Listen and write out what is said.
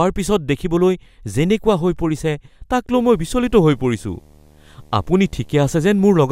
পিছত দেখিবলৈ যেনেকুৱা হৈ পৰিছে তাক লৈ মই বিচলিত হৈ পৰিছোঁ। আপুনি ঠিকে আছে যেন মোৰ